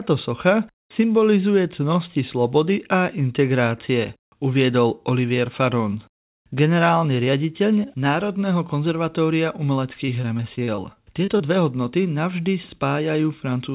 socha symbolizuje cnosti slobody a integrácie, uviedol Olivier Faron, generálny riaditeľ Národného konzervatória umeleckých remesiel. Tieto dve hodnoty navždy spájajú Francúzsko